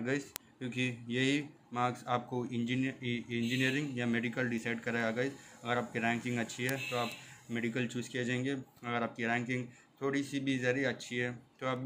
guys क्योंकि यही marks आपको इंजीनियर इंजीनियरिंग या मेडिकल डिसाइड कराएगा गाइस अगर आपकी रैंकिंग अच्छी है तो आप मेडिकल चूज़ किए जाएंगे अगर आपकी रैंकिंग थोड़ी सी भी जरिए अच्छी है तो आप